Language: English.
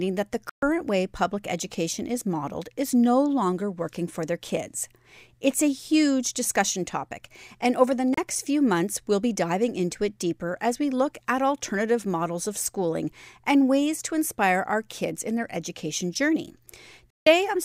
that the current way public education is modeled is no longer working for their kids. It's a huge discussion topic, and over the next few months, we'll be diving into it deeper as we look at alternative models of schooling and ways to inspire our kids in their education journey. Today, I'm